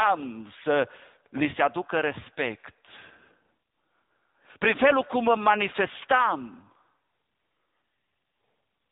să li se aducă respect, prin felul cum mă manifestam,